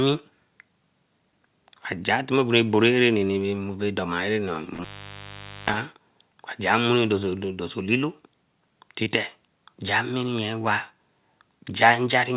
nmii, kaja kure dama areni jiran oka jar mmii ra dor so olilo tite, ja miri ra waa, ja nja